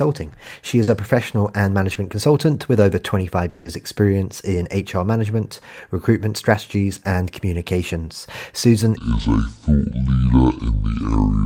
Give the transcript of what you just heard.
Consulting. She is a professional and management consultant with over 25 years' experience in HR management, recruitment strategies, and communications. Susan is a thought leader in the areas